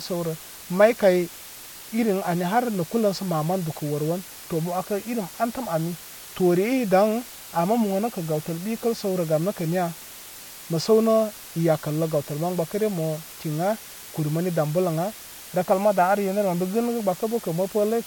səwrə. May kay irin ani har ləku lən sə maman dukə' wor won. To mə wakə irim an təm ami, toore i daā ama mo nə' kə' gawtəl ɓikəl səw rə, gam nə kə niya mə səw nə yakəl lə gawtəl man gbakə ryə mo tiŋa kuri mani dam bə ləya. Rəkal ma dā ar yenərə mə be gɨnəgə gbakə' bə kə mə mkə. lə